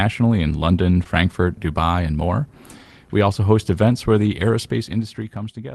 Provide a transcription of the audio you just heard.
internationally in London, Frankfurt, Dubai, and more. We also host events where the aerospace industry comes